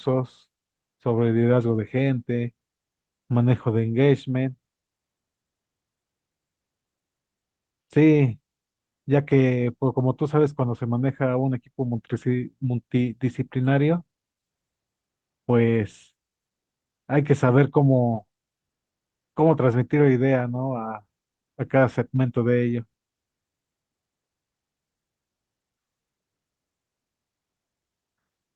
cursos sobre liderazgo de gente, manejo de engagement. Sí, ya que, pues, como tú sabes, cuando se maneja un equipo multisi- multidisciplinario, pues hay que saber cómo, cómo transmitir la idea, ¿no? A, a cada segmento de ello.